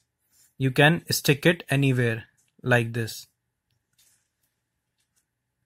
you can stick it anywhere like this